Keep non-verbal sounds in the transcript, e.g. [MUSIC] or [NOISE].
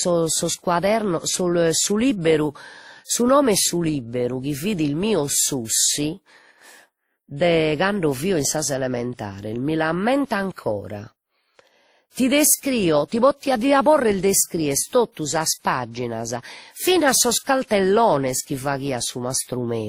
[HESITATION] sos cuadernos, sul su libberu su nome 'e su libberu chi fit il mio [HESITATION] de cando fio in sa elementares mi l'ammento ancora, ti descrio ti [HESITATION] ti diat poder descriere totu sas paginas, fina sos caltellones chi faghiat su mastru meu,